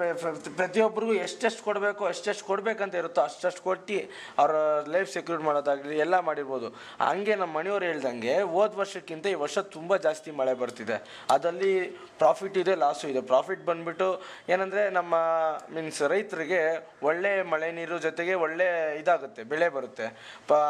ಪ್ರತಿಯೊಬ್ಬರಿಗೂ ಎಷ್ಟೆಷ್ಟು ಕೊಡಬೇಕು ಅಷ್ಟೆಷ್ಟು ಕೊಡಬೇಕಂತ ಇರುತ್ತೋ ಅಷ್ಟೆಷ್ಟು ಕೊಟ್ಟು ಅವರ ಲೈಫ್ ಸೆಕ್ಯೂರ್ ಮಾಡೋದಾಗಲಿ ಎಲ್ಲ ಮಾಡಿರ್ಬೋದು ಹಂಗೆ ನಮ್ಮ ಮನೆಯವ್ರು ಹೇಳ್ದಂಗೆ ಹೋದ ವರ್ಷಕ್ಕಿಂತ ಈ ವರ್ಷ ತುಂಬ ಜಾಸ್ತಿ ಮಳೆ ಬರ್ತಿದೆ ಅದರಲ್ಲಿ ಪ್ರಾಫಿಟ್ ಇದೆ ಲಾಸು ಇದೆ ಪ್ರಾಫಿಟ್ ಬಂದ್ಬಿಟ್ಟು ಏನಂದರೆ ನಮ್ಮ ಮೀನ್ಸ್ ರೈತರಿಗೆ ಒಳ್ಳೆ ಮಳೆ ನೀರು ಜೊತೆಗೆ ಒಳ್ಳೆ ಇದಾಗುತ್ತೆ ಬೆಳೆ ಬರುತ್ತೆ ಪ